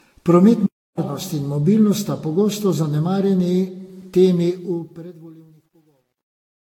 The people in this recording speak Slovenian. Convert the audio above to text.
Prometna varnost in mobilnost sta pogosto zanemarjeni temi v predvolilnih pogovorih.